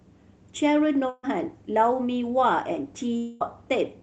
Cheryl Noronha Lou Mee Wah and Chee Kong Tet